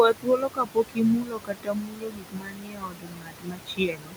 thuolo kapok imulo kata mulo gik manie od ng'at machielo.